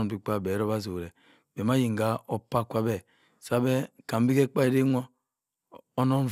ononbeh arowa atoreh. beh ma yen keh opeh kwa beh, kebi-ke epe-wa ruru wo. onen